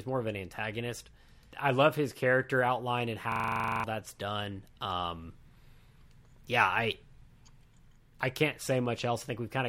He's more of an antagonist. I love his character outline and how that's done. Um, yeah, I I can't say much else. I think we've kind